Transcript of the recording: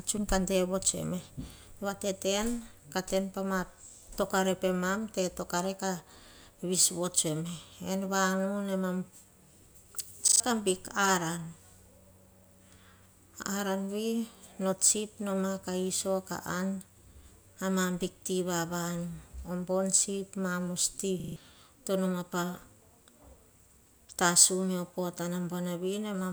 tsun ka de vots tsuem me. Vateten ka ten pa ma to kare peman, te tokare ka vis votsuem me en vanu ne mam tsiko bik aran aran vi no tsip noma ka iso ka ana ma bik ti va vanu born tsip ma mos ti to noma pa tasu me nom ma bon bua na vi ne mam